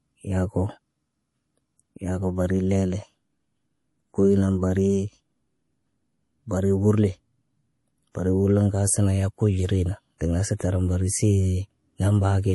Yako, yako bari lele kuunam bari, bari wurli. Bari wurlaŋg kə hasana yaa kuy ɟerina. Ndeka hasa tar mbar rusii, naŋg mbaa ge